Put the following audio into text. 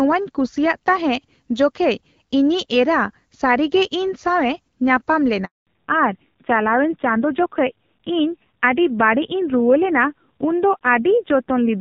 ᱱᱚᱶᱟᱧ ᱠᱩᱥᱤᱭᱟᱜ ᱛᱟᱦᱮᱸ ᱡᱚᱠᱮᱡ ᱤᱧᱤᱡ ᱮᱨᱟ ᱥᱟᱹᱨᱤᱜᱮ ᱤᱧ ᱥᱟᱶᱮ ᱛᱟᱯᱟᱢ ᱞᱮᱱᱟ ᱟᱨ ᱪᱟᱞᱟᱣᱮᱱ ᱪᱟᱸᱫᱳ ᱡᱚᱠᱷᱮᱡ ᱤᱧ ᱟᱹᱰᱤ ᱵᱟᱹᱲᱤᱡ ᱤᱧ ᱨᱩᱣᱟᱹ ᱞᱮᱱᱟ ᱩᱱ ᱫᱚ ᱟᱹᱰᱤᱭ ᱡᱚᱛᱚᱱ